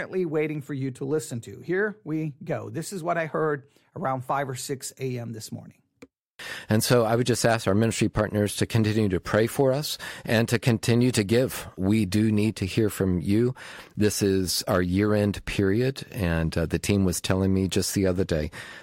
waiting for you to listen to. Here we go. This is what I heard around 5 or 6 a.m. this morning. And so I would just ask our ministry partners to continue to pray for us and to continue to give. We do need to hear from you. This is our year end period. And uh, the team was telling me just the other day